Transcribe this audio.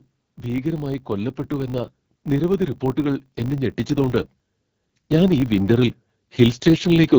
ഭീകരമായി കൊല്ലപ്പെട്ടുവെന്ന നിരവധി റിപ്പോട്ടുകൾ എന്നെ ഞെട്ടിച്ചതോണ്ട് ഞാൻ ഈ വിൻ്ററിൽ ഹിൽ സ്റ്റേഷനിലേക്കൊന്നും